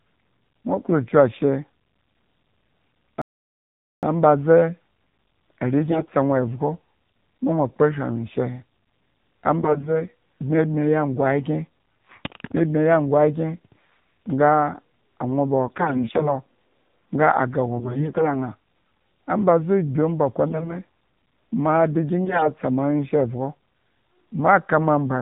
nwo klo kyu ashe amba ze arekyen atsa nwo evgo ma nwo kpo eshra anwyeshehe, ambaze bmi bmyeyin ango kikyen, bmi bmyeyi ango akyen ngo nwo ba ka anwyeshelo nga aga gno ba yi kala ñaa, ambaze ogbi omba konemi, ma digima mbre